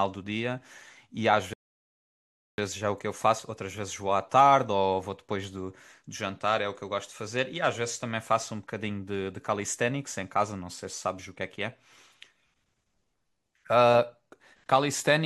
do dia. E às vezes já é o que eu faço, outras vezes vou à tarde ou vou depois do, do jantar, é o que eu gosto de fazer. E às vezes também faço um bocadinho de, de calisthenics em casa, não sei se sabes o que é que é. Calisthenics